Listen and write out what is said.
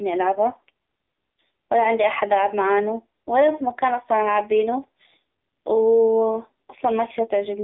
العبها ولا عندي احد العب معانو ولا اكو مكان اصلا العب بينو واصلا ما كثيغ تعجبني